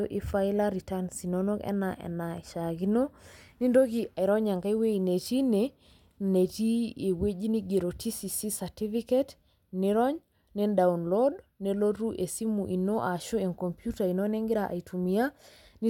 ifaila returns inonok enaa enaishiakino, nintoki airony enkae woji netii inee , netii ewoji nigiero TCC certificate niirony, nidaunlood, nelotu esimu ino aashu eenkoompita ino nikira aitumia,